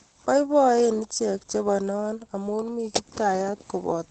Boiboen ichek che bonon amu mi Kiptayat kopoto